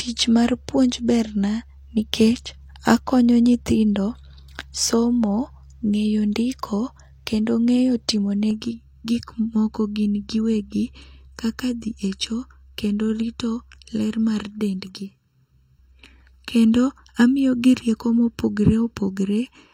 Tich mar puonj berna nikech akonyo nyithindo somo, ng'eyo ndiko kendo ng'eyo timonegi gik moko gin giwegi kaka dhi echo, kendo rito ler mar dendgi. Kendo amiyogi rieko mopogre opogre